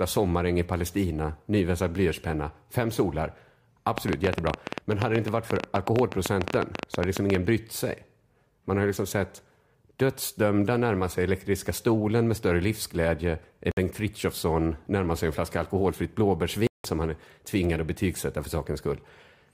sommaräng i Palestina, nyvässad blyertspenna, fem solar. Absolut, jättebra. Men hade det inte varit för alkoholprocenten så hade liksom ingen brytt sig. Man har liksom sett dödsdömda närma sig elektriska stolen med större livsglädje än Bengt Frithiofsson närma sig en flaska alkoholfritt blåbärsvin som han är tvingad att betygsätta för sakens skull.